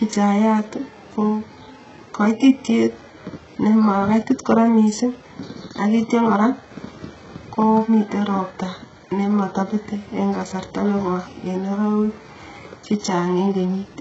chaiyat kaititiet nemakaitit kora misiing' ak ityo kora komiten ropta nematopete en kasarta negoi enarawek chechang' en kenyiit